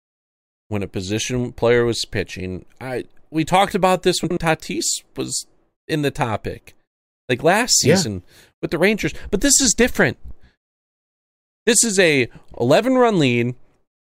when a position player was pitching. I we talked about this when Tatis was in the topic, like last season yeah. with the Rangers, but this is different this is a 11 run lead